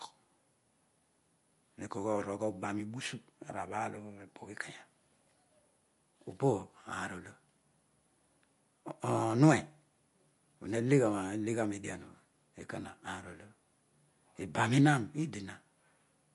eedi hekolugha oroogh ogbaroi gbusu naraabaal abugh ikeya opobtro aar olo oohuw, obho halegha roedian obho ekona aar olo ibaro imaro idina